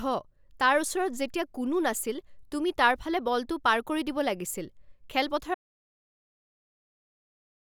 তাৰ ওচৰত যেতিয়া কোনো নাছিল তুমি তাৰ ফালে বলটো পাৰ কৰি দিব লাগিছিল। খেলপথাৰত